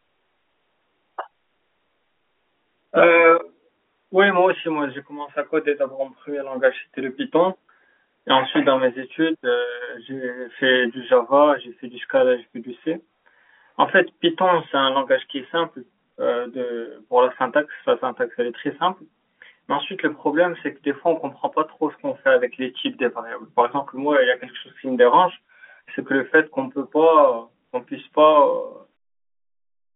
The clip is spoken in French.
Euh, oui, moi aussi, moi, j'ai commencé à coder. D'abord, mon premier langage, c'était le Python. Et ensuite, dans mes études, euh, j'ai fait du Java, j'ai fait du Scala, j'ai fait du C. En fait, Python, c'est un langage qui est simple euh, de, pour la syntaxe. Sa syntaxe, elle est très simple. Mais ensuite, le problème, c'est que des fois, on comprend pas trop ce qu'on fait avec les types des variables. Par exemple, moi, il y a quelque chose qui me dérange, c'est que le fait qu'on peut pas, qu'on puisse pas euh, mettre le type. Par